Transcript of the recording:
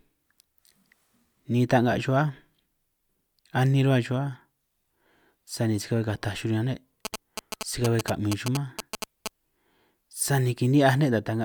ni'in ta'nga xuj á anin ruhua xuj á, sani si ka'hue kataj xuj riñan ne' si ka'hue kamin xuj mánj, sani kini'hiaj ne' taj ta'nga